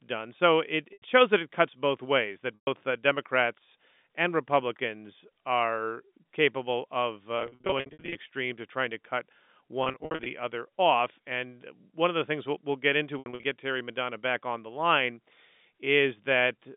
done. So it, it shows that it cuts both ways, that both uh, Democrats and Republicans are capable of uh, going to the extreme to trying to cut one or the other off. And one of the things we'll, we'll get into when we get Terry Madonna back on the line is that